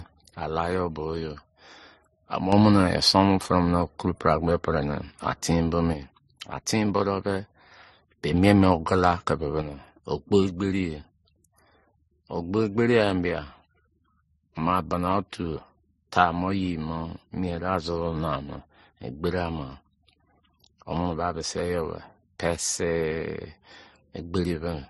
ale yo bo yi yo. Wo mo̱ esonmu firi mo okuruperagbe pri ni a tin bo me. A tin bo dọ be, be mien- mien ogula ki bibini ogbo egbeni ye. Ogboegberighae bia, ma bina-otu, tamọ yei mọ. Miẹn da zo̱sọ na mọ egberi ama. Wominị ba pe̱sị.